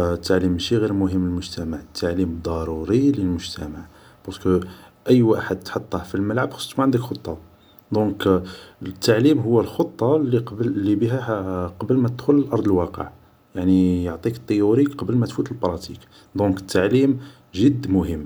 التعليم ماشي غير مهم للمجتمع التعليم ضروري للمجتمع بارسكو أي واحد تحطه في الملعب خص تكون عندك خطة دونك التعليم هو الخطة لي بيها قبل ما تدخل ل أرض الواقع يعني يعطيك تيوريك قبل ما تفوت لبراتيك دونك التعليم جد مهم